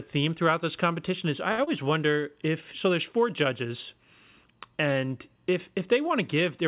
theme throughout this competition is I always wonder if so there's four judges and if if they want to give there